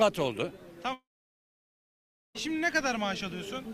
kat oldu. Tamam şimdi ne kadar maaş alıyorsun?